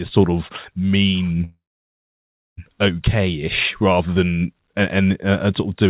this sort of mean, okay ish rather than and, and, and, sort of doing